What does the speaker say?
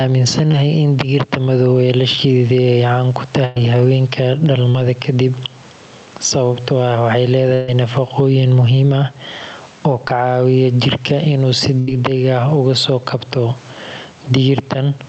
aaminsanahay in digirta madow ee la shiiday ay caan ku tahay haweenka dhalmada kadib sababtoo ah waxay leedahay nafaqooyin muhiim ah oo ka caawiya jidhka inuu si degdeg ah uga soo kabto. Digirtan,